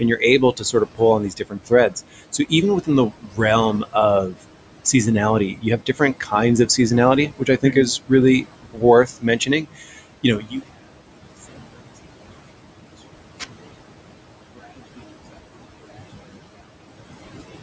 and you're able to sort of pull on these different threads so even within the realm of seasonality you have different kinds of seasonality which i think mm-hmm. is really worth mentioning you know you have some kinds of seasonality which sort of gradually goes up and then gradually comes down. You know, take